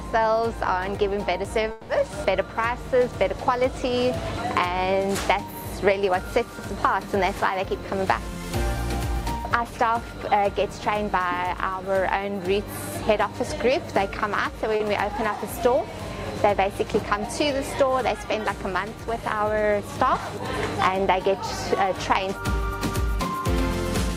ourselves on giving better service, better prices, better quality and that's really what sets us apart and that's why they keep coming back. Our staff uh, gets trained by our own Roots head office group. They come out, so when we open up a store, they basically come to the store, they spend like a month with our staff and they get uh, trained.